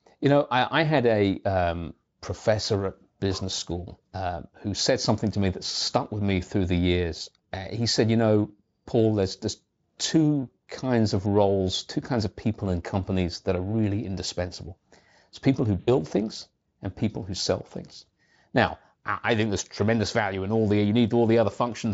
You know, I, I had a um, professor at business school um, who said something to me that stuck with me through the years. Uh, he said, you know, Paul, there's, there's two kinds of roles, two kinds of people in companies that are really indispensable. It's people who build things and people who sell things. Now, I think there's tremendous value in all the, you need all the other functions